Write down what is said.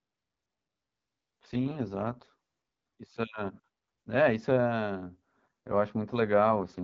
Sim, exato. Isso é, é, isso é, eu acho muito legal,